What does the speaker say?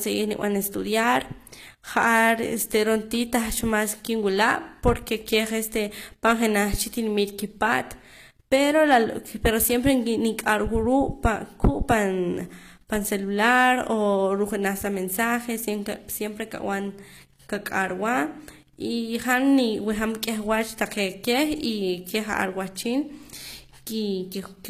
seguir nib'an estudiar ja'ar este ro'ntii tahcha mas kinwila' porque keh este pan jenaj cha tinimit kipaat pero laloo' pero siempre kinik'arwa ruu' pan kuu' pan pan celular o ruu' junaj sa mensaje siem siempre qab'an kak'arwa y han niwajaam k'eh wach taqee' keh y keh ja'ar wehchin kii